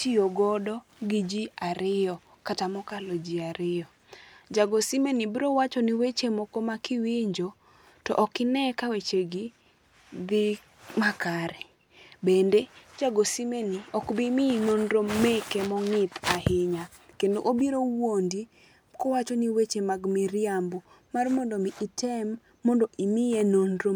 itiyo godo gi ji ariyo kata mokalo ji ariyo. Jago simeni bro wachoni weche moko ma kiwinjo to ok ine ka wechegi dhi makare. Bende jagosimeni ok bi miyi nonro meke mong'ith ahinya. Kendo obiro wuondi kowachoni weche mag miriambo mar mondo mi itemmondo imiye non ro